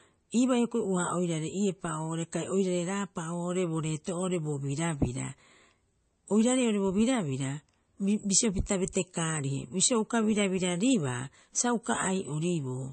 Iibaa hioko'i ua oirare'iepa oo'ore kai ua oirareraapa oo'ore bo reto'oo oo'ore bo birabira. Oiraarei oo'ore bo birabira, biso pita betekaarihe, bisio uka birabiraribaa sa uka ai'oriboo.